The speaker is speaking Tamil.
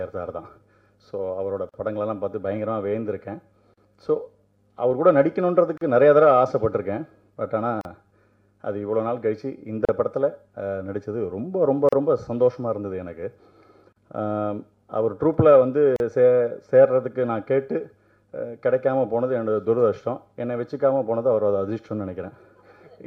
சேர்த்தார் தான் ஸோ அவரோட படங்களெல்லாம் பார்த்து பயங்கரமாக வேந்திருக்கேன் ஸோ அவர் கூட நடிக்கணுன்றதுக்கு நிறைய தடவை ஆசைப்பட்டிருக்கேன் பட் ஆனால் அது இவ்வளோ நாள் கழித்து இந்த படத்தில் நடித்தது ரொம்ப ரொம்ப ரொம்ப சந்தோஷமாக இருந்தது எனக்கு அவர் ட்ரூப்பில் வந்து சே சேர்றதுக்கு நான் கேட்டு கிடைக்காம போனது என்னோடய துரதிருஷ்டம் என்னை வச்சுக்காமல் போனது அவரோட அதிர்ஷ்டம்னு நினைக்கிறேன்